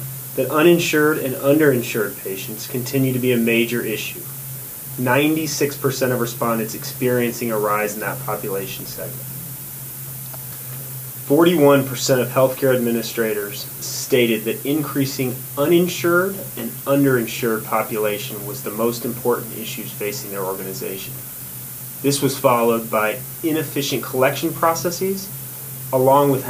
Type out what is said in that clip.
that uninsured and underinsured patients continue to be a major issue. 96% of respondents experiencing a rise in that population segment. 41% of healthcare administrators stated that increasing uninsured and underinsured population was the most important issues facing their organization. This was followed by inefficient collection processes, along with